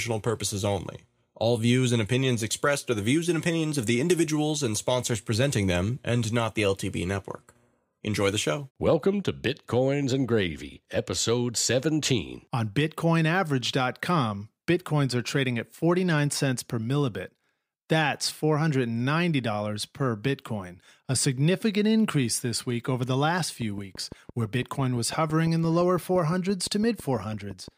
purposes only. All views and opinions expressed are the views and opinions of the individuals and sponsors presenting them, and not the LTB network. Enjoy the show. Welcome to Bitcoins and Gravy, episode 17. On BitcoinAverage.com, Bitcoins are trading at 49 cents per millibit, that's $490 per Bitcoin, a significant increase this week over the last few weeks, where Bitcoin was hovering in the lower 400s to mid 400s.